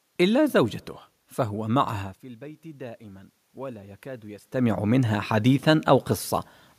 الا زوجته فهو معها في البيت دائما ولا يكاد يستمع منها حديثا او قصه